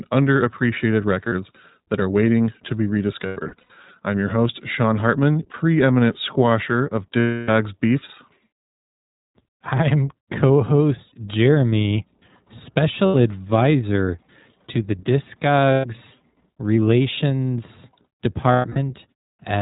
underappreciated records that are waiting to be rediscovered. I'm your host, Sean Hartman, preeminent squasher of Discogs beefs. I'm co host Jeremy, special advisor to the Discogs Relations Department